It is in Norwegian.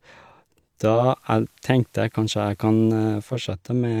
Da æ tenkte jeg, kanskje jeg kan fortsette